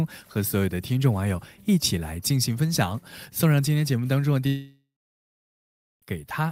和所有的听众网友一起来进行分享。送上今天节目当中的第给他